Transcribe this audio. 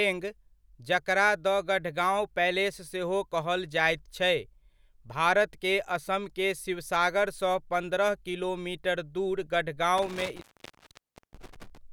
करेंग, जकरा द गढ़गांव पैलेस सेहो कहल जायत छै, भारत के असम के शिवसागर सँ पन्द्रह किलोमीटर दूर गढ़गाँवमे